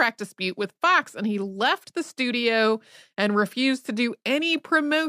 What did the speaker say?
dispute with Fox and he left the studio and refused to do any promotion